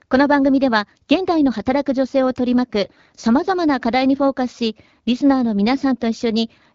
この番組では現代の働く女性を取り巻くさまざまな課題にフォーカスしリスナーの皆さんと一緒に